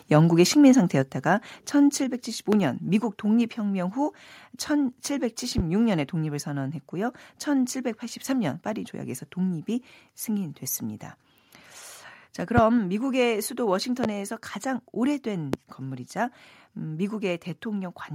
영국의 식민 상태였다가 1775년 미국 독립혁명 후 1776년에 독립을 선언했고요. 1783년 파리 조약에서 독립이 승인됐습니다. 자, 그럼 미국의 수도 워싱턴에서 가장 오래된 건물이자 음, 미국의 대통령